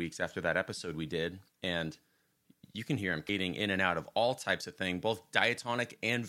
weeks after that episode we did, and you can hear him cascading in and out of all types of thing, both diatonic and